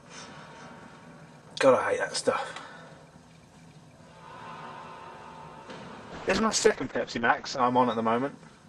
God, I hate that stuff. This is my second Pepsi Max I'm on at the moment,